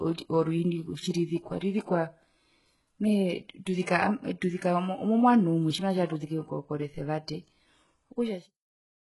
orwihii tjiruzikwa ruzikwa mehee tuzika tuzika momwano umwe tjimuna tjatuziki koresevate okutja tjimuna motjihuro